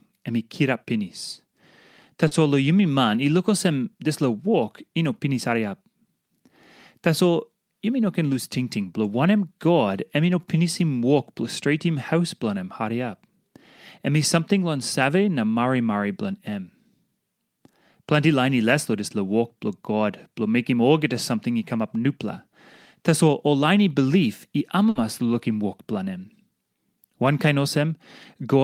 and me kira pinis. Taso lo yumi man i sem dislo walk ino pinis ariap. Taso yumi no ken lose ting ting blo wanem god emino pinisim walk blo straight him house blanem hariap. Emi something lon save na mari mari blan em. Planti less lo dislo walk blo god blo make him to something he come up nupla taso olaini belief i amamas lulukim wok blanem. One kainosem, goadi